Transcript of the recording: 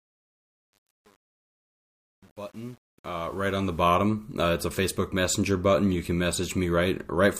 a Facebook button uh, right on the bottom. Uh, it's a Facebook Messenger button. You can message me right right